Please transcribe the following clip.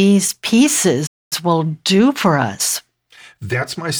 these pieces will do for us. That's my